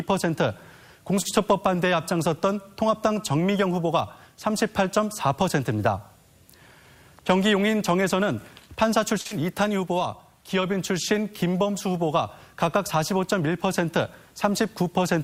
공수처법 반대에 앞장섰던 통합당 정미경 후보가 38.4%입니다. 경기 용인 정에서는 판사 출신 이탄희 후보와 기업인 출신 김범수 후보가 각각 45.1%, 39%를